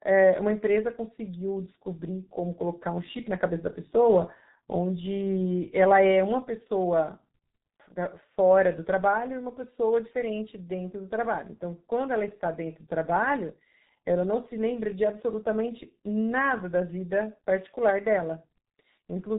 é, uma empresa conseguiu descobrir como colocar um chip na cabeça da pessoa, onde ela é uma pessoa. pra- fora do trabalho e uma pessoa diferente dentro do trabalho. Então, quando ela está dentro do trabalho, ela não se lembra de absolutamente nada da vida particular dela.